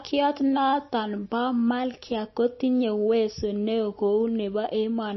Sokyot notok po Mqlta kotindoi uwezo neo kou nepo